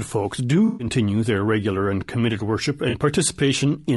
folks do continue their regular and committed worship and participation in